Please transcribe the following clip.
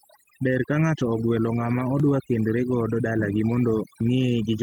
Ber ka ng'ato ogwelo ng'ama odwa kendore godo dalagi mondo ng'eye gi